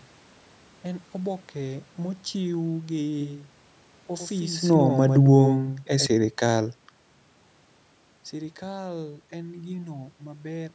en oboke mochiw gi office no maduong' e sirkal. Sirkal en gino maber